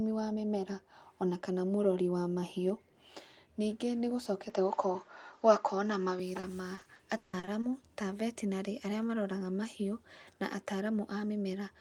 wa mĩmera, ona kana mũrori wa mahiũ. Ningĩ nĩ gũcokete gũgakorwo na mawĩra ma ataramu ta betinarĩ arĩa maroraga mahiũ, na ataramu a mĩmera